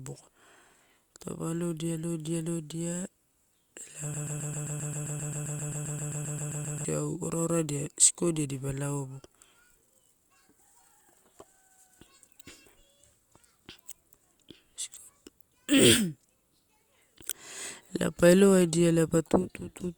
Taupa alodia, alodia, alodia ela tuisau, oraora, sikodia dipa lao boko siko ela pa elowaidia pa tu, tu,